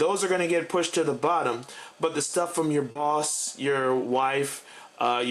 those are going to get pushed to the bottom. But the stuff from your boss, your wife, uh,